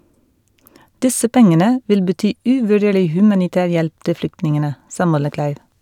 Disse pengene vil bety uvurderlig humanitær hjelp til flyktningene , sa Mollekleiv.